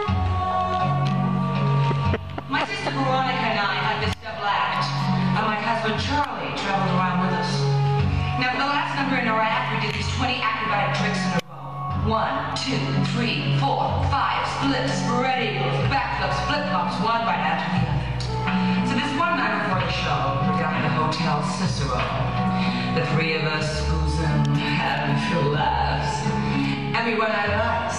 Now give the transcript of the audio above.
My sister Veronica and I had this double act, and my husband Charlie traveled around with us. Now, for the last number in our act, we did these 20 acrobatic tricks in a row. One, two, three, four, five, splits, ready backflips, flip-flops, one right after the other. So this one night before the show, we're down at the Hotel Cicero. The three of us boozing, having a few laughs. And we run out